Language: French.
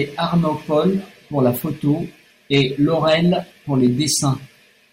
Arno Paul pour la photo et Laurel pour les dessins.